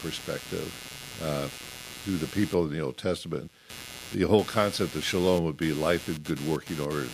perspective, uh, to the people in the Old Testament, the whole concept of shalom would be life in good working order,